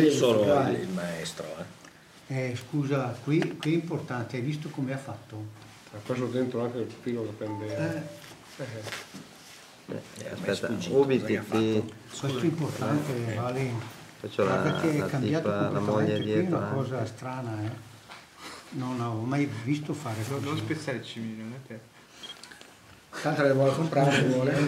solo vai. il maestro eh. Eh, scusa qui, qui, è importante hai visto come ha fatto ha preso dentro anche il filo che prendeva eh. eh. aspetta Ubi ti, questo è importante eh. Vale faccio ah, la, la, è cambiato tipa, la moglie dietro è una eh. cosa strana eh. non l'avevo mai visto fare non spezzare il cimino non è te tanto le vuole comprare le vuole